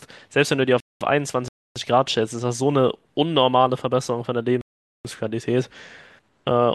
selbst wenn du die auf 21 Grad stellst, ist das so eine unnormale Verbesserung von der Lebensqualität äh,